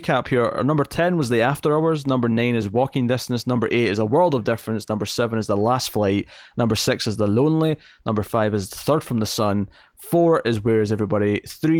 recap here, number 10 was the after hours, number 9 is walking distance, number 8 is a world of difference, number 7 is the last flight, number 6 is the lonely, number 5 is third from the sun, 4 is where is everybody, 3